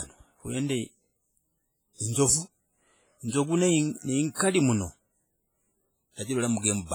Ku nende inzofu, inzofu neingali mno, najilala mu game